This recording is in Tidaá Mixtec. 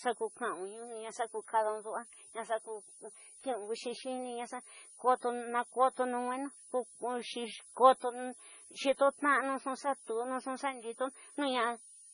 ku kañunu na xa ku kadaun ñdua, ñaxa ku kisiñ wiñi xiñuniñu, xa koton, ña koton ñnueñu, xe tanañu ñxu xa ñnuñu, ñxa ñyitunu, noña